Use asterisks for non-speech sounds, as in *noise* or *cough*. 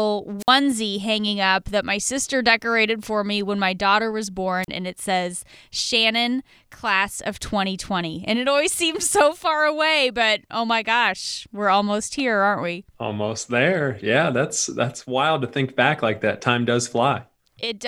little onesie hanging up that my sister decorated for me when my daughter was born, and it says Shannon, class of 2020. And it always *laughs* seems so far away, but oh my gosh, we're almost here, aren't we? Almost there. Yeah, that's that's wild to think back like that. Time does fly. It